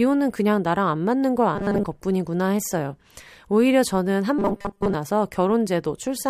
비호는 그냥 나랑 안 맞는 걸 안 하는 것 뿐이구나 했어요. 오히려 저는 한 번 겪고 나서 결혼제도, 출산과